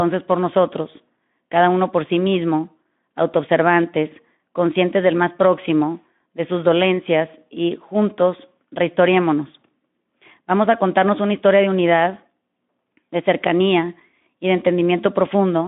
entonces por nosotros, cada uno por sí mismo, autoobservantes, conscientes del más próximo, de sus dolencias y juntos rehistoriémonos. Vamos a contarnos una historia de unidad, de cercanía y de entendimiento profundo,